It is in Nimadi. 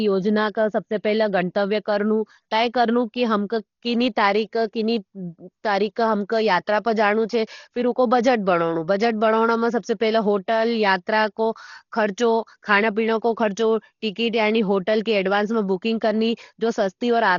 योजना का सबसे पहला गंतव्य करणों, तय करना कि हमका किनी तारीक हमका यात्रा पर जाना है। फिर उ को बजट बनाना। बजट बनाना में सबसे पहला होटल, यात्रा को ख़र्चो, खानपीनों को ख़र्चो, टिकेट और होटल के एडवांस में बुकिंग करनी, जो सस्ती और